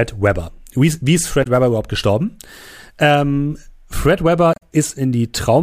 Fred Webber. Wie, wie, ist Fred Webber überhaupt gestorben? Ähm, Fred Webber ist in die Traumlande